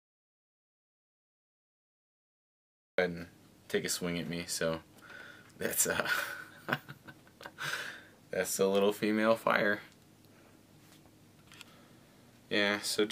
ahead and take a swing at me. So that's uh, that's the little female fire. Yeah, so